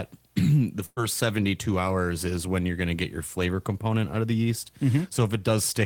the first 72 hours is when you're going to get your flavor component out of the yeast. Mm-hmm. So if it does stick